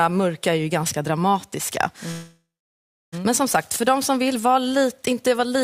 mörka är ju ganska dramatiska. Mm. Men som sagt, för de som vill vara lite, inte vara